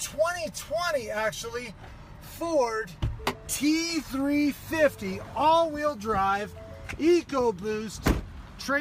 2020 actually, Ford T350 all-wheel drive, EcoBoost,